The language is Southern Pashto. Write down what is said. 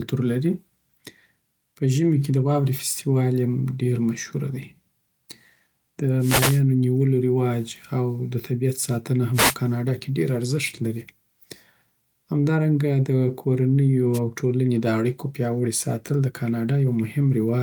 کلتور لری په ژمي کې د واوړی فسټیوال یی هم ډېره مشهوره دی دماهیانو نیولو رواج او د طبیعت ساتنه هم په کاناډا کې ډېر ارزښت لري همدا رنګه، د کورنیو او ټولنې د اړیکو پیاوړې ساتل د کاناډا یو مهم رواج